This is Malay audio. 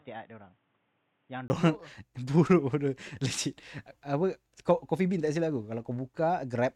latte art dia orang yang dong hmm. buruk legit apa coffee bean tak silap aku kalau kau buka Grab